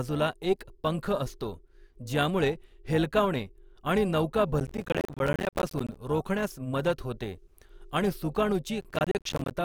बाजूला एक पंख असतो, ज्यामुळे हेलकावणे आणि नौका भलतीकडे वळण्यापासून रोखण्यास मदत होते आणि सुकाणूची कार्यक्षमता